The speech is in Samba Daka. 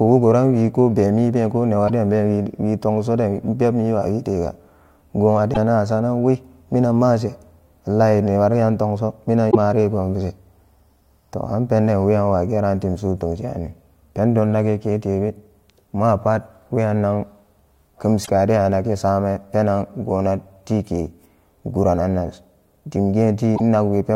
kuwugoran wiko bemibe ko newari denbe wi-witongsoden bebmi wawi tega go adeniganan asanan wiy minan mase wallahi newariyan tongso minan yibamre gonshe to an penden weyan wageratim su'u tengshirami pendon naganke tebe mapat weyannan kemsi ade anak a samen penan gona tike gurananso dimgenti inagwepembudansoga